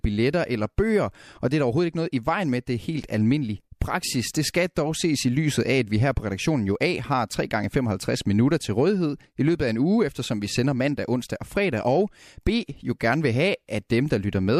billetter eller bøger, og det er der overhovedet ikke noget i vejen med. Det er helt almindelig praksis, det skal dog ses i lyset af, at vi her på redaktionen jo A har 3 gange 55 minutter til rådighed i løbet af en uge, eftersom vi sender mandag, onsdag og fredag, og B jo gerne vil have, at dem, der lytter med,